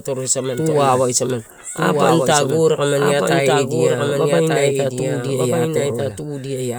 atorosa manito apomani ita gore aka, mani ate edia, babaina ita tudia